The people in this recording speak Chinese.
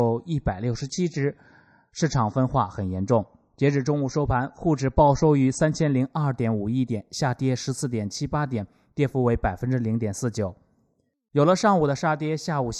一百六十七只。市场分化很严重。截止中午收盘，沪指报收于三千零二点五亿点，下跌十四点七八点，跌幅为百分之零点四九。有了上午的杀跌，下午